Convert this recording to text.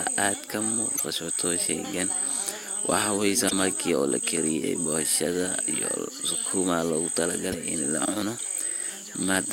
aad ka kaso sheeygan waxaye samaki oo lagariyee bulshada iyo suuga lagu talaagalay ini la cuunoh